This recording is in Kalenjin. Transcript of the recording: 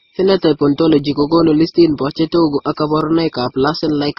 Phenotype ontology kokoonu listini bo chetogu ak kaborunoik ab larsen like